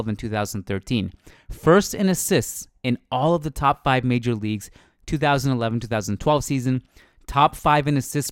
and 2013. First in assists in all of the top five major leagues, 2011 2012 season. Top five in assists